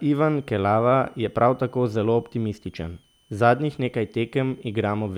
Ivan Kelava je prav tako zelo optimističen: "Zadnjih nekaj tekem igramo